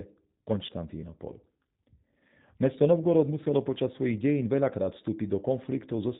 Konštantínopol. Mesto Novgorod muselo počas svojich dejín veľakrát vstúpiť do konfliktov so